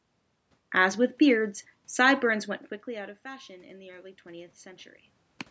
As with beards, sideburns went quickly out of fashion in the early twentieth century.